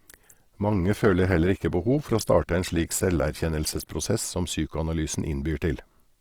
Mange føler heller ikke behov for å starte en slik selverkjennelsesprosess som psykoanalysen innbyr til.